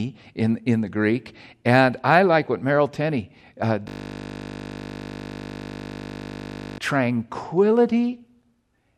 in, in the Greek. And I like what Merrill Tenney uh, does tranquility